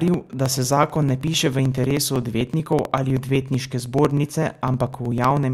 da se zakon ne piše v interesu odvetnikov ali odvetniške zbornice, ampak v javnem